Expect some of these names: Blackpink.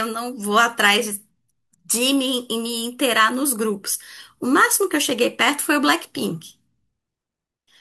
não vou atrás de me, e me inteirar nos grupos. O máximo que eu cheguei perto foi o Blackpink.